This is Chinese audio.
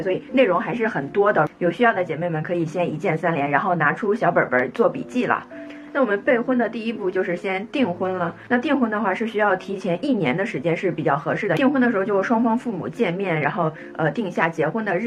所以内容还是很多的。有需要的姐妹们可以先一键三连，然后拿出小本本做笔记了。那我们备婚的第一步就是先订婚了。那订婚的话是需要提前一年的时间是比较合适的。订婚的时候就双方父母见面，然后呃定下结婚的日